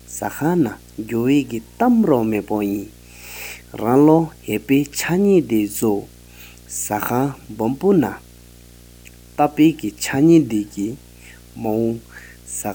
རང་ལི་ཡ་པེ་ཆ་ནེ་དེ་ཇུ། ཤ་ཁང་བོམ་པུ་ན་ ཏ་ཕེ་པོ་ཚ་ནེ་དེ་ཀེ་མོ་ཤ་ཁང་དུང་དུང་ཆེོ་ན་མེ་